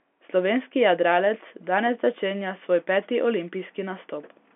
Slovenski jadralec danes začenja svoj peti olimpijski nastop.